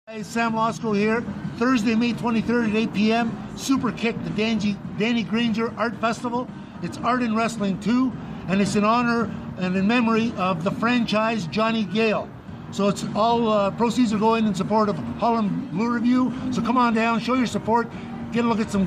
Hey, Sam Tarasco here. Thursday, May 23rd at 8 p.m., Super Kick, the Danji, Danny Granger Art Festival. It's Art In Wrestling 2, and it's in honor and in memory of the franchise Jonny Gayle. So it's all uh, proceeds are going in support of Holland Bloorview. So come on down, show your support, get a look at some